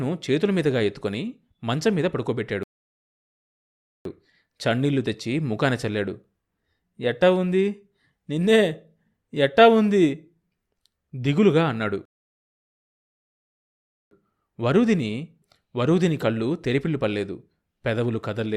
చేతుల మీదుగా ఎత్తుకొని మంచం మీద పడుకోబెట్టాడు చన్నీళ్లు తెచ్చి ముఖాన చల్లాడు ఎట్టా ఉంది నిన్నే ఎట్టా ఉంది దిగులుగా అన్నాడు వరుదిని వరుదిని కళ్ళు తెరిపిల్లు పల్లేదు పెదవులు కదల్లేదు